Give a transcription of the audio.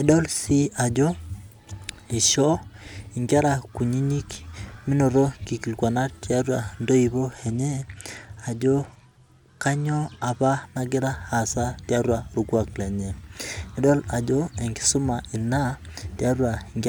Idol si ajo isho nkera aah kunynyi menoto kikilikuanat tiatua ntoyiuo enye, ajo kanyoo apa nagira aasa tiatu orkuak lenye. Idol ajo ekisuma ina tiatu